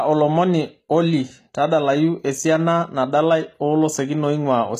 olomoni olly tadalayu esiana nadalae olosekin oing'uaa